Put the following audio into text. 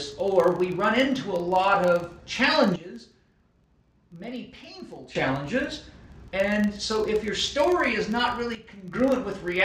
or we run into a lot of challenges, many painful challenges. And so, if your story is not really congruent with